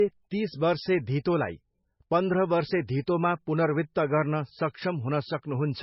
तिस वर्षे धितोलाई पन्ध्र वर्षे धितोमा पुनर्वित्त गर्न सक्षम हुन सक्नुहुन्छ।